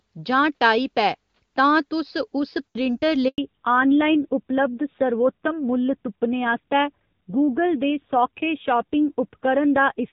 जां टाइप ऐ, तां तुस उस प्रिंटर लेई आनलाइन उपलब्ध सर्वोत्तम मुल्ल तुप्पने आस्तै गूगल दे सौखे शापिंग उपकरण दा